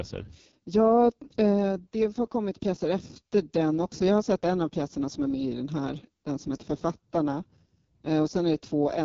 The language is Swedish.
pjäser? Ja, det har kommit pjäser efter den också. Jag har sett en av pjäserna som är med i den här, den som heter Författarna. Och sen är det två, en